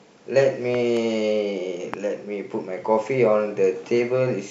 let me let me put my coffee on the table